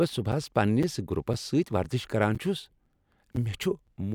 بہٕ صبحس پننِس گروپس سۭتۍ ورزش کران چُھس مےٚ چُھ